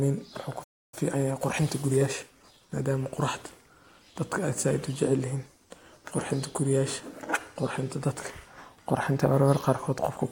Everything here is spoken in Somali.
wuxuu ku fican yahay qurxinta guriyasha madama quraxda dadka ee said u jecelyihin qurxinta guriyasha qurxinta dadka qirxinta mar marka qarkod qofka